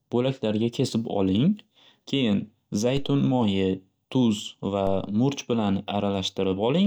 bo'laklarga kesib oling keyin zaytun moyi, tuz va murch bilan aralashtirib oling